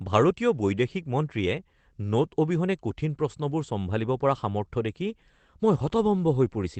ভাৰতীয় বৈদেশিক মন্ত্ৰীয়ে নোট অবিহনে কঠিন প্ৰশ্নবোৰ চম্ভালিব পৰা সামৰ্থ্য দেখি মই হতভম্ব হৈ পৰিছিলোঁ!